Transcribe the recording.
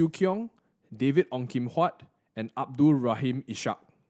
Keong David Ong Kim Huat and Abdul Rahim Ishak